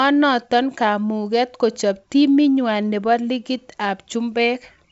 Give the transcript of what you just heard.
emonoton kamuget kochop timit nywan nebo likit ab chumbek.